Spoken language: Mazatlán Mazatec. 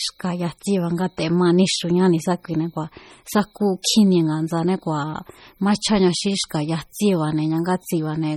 xka̱ ya jtsíéba̱ nga te̱ma níxuñá ni̱sá kuine̱ kua̱ sá jku kjínie nga̱ndsaané kua̱ maáchjáña xí xka̱ yajtsíéba̱ne̱ ñangátsiba̱ne̱